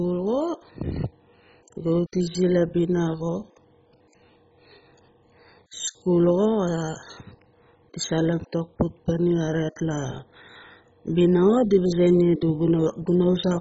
xo ga wut izi labina xo. School ko di salim tok puut pana ni caarit labina xo di vazae ni adu guna wuzah